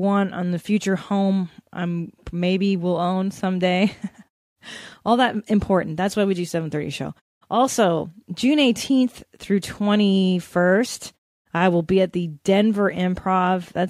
want on the future home I'm maybe will own someday. All that important. That's why we do 7:30 show. Also, June 18th through 21st, I will be at the Denver Improv. That's